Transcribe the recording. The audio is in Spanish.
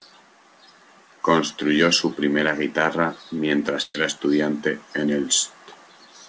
Construyó su primera guitarra mientras era estudiante en el St.